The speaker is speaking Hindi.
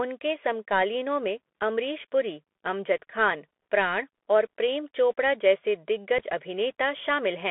उनके समकालीनों में अमरीश पुरी, अमजद खान, प्राण और प्रेम चोपड़ा जैसे दिग्गज अभिनेता शामिल हैं।